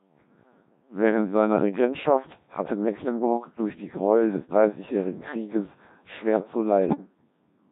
Während seiner Regentschaft hatte Mecklenburg durch die Gräuel des Dreißigjährigen Krieges schwer zu leiden.